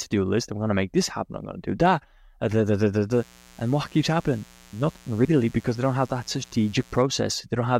to do list, I'm going to make this happen, I'm going to do that. Uh, and what keeps happening? Not really, because they don't have that strategic process. They don't have